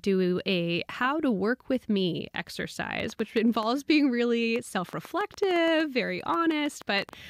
do a how to work with me exercise, which involves being really self reflective, very honest. But